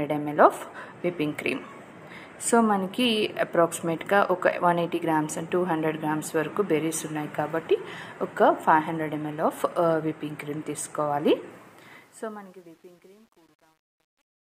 hundred ML of whipping cream so మనకి అప్రాక్సిమేట్గా ఒక one eighty grams and two hundred grams వరకు berries ఉన్నాయి కాబట్టి ఒక five hundred ML of whipping cream తీసుకోవాలి సో మనకి విపింగ్ క్రీమ్ కూల్గా ఉంటేనే మనకి